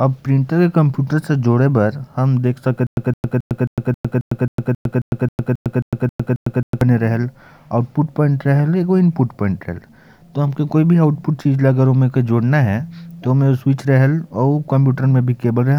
प्रिंटर को कंप्यूटर से जोड़ने के लिए, एक केबल के के माध्यम से भी जोड़ा जा सकता है। किसी भी